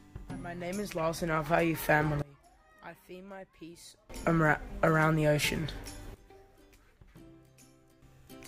My name is Lawson, I value family. I theme my piece around the ocean.